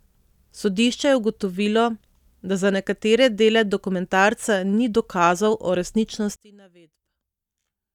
Sodišče je ugotovilo, da za nekatere dele dokumentarca ni dokazov o resničnosti navedb.